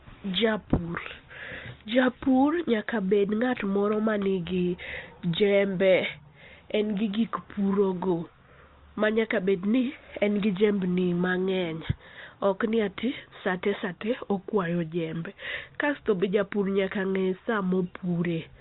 japur japur nyaka bed ng'at moro manigi jembe, en gi gik piro go manyaka bed ni en gi jembni mang'eny. Ok ni ati satesate okwayo jembe. Kasto be japur nyaka ng'e saa mopuro